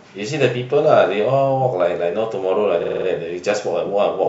you see the people lah they all work like like no tomorrow like leh they just work and work and work